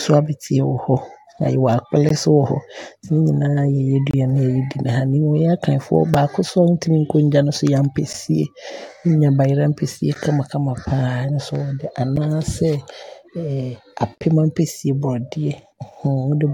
abeteɛ nso wɔ hɔ, yɛ wɔ akple nso wɔ hɔ, nti ne nyinaa yɛ yɛn nnuane a yɛ die. Na yɛn Akanfoɔ aduane baako a yɛntumi nkɔ nnya no hɔ yɛ ampesie, wonya bayerɛ ampesie kamakama paa, ɔno nso ɔɔdɛ, anaasɛ apen ampesie, borɔdeɛ, wode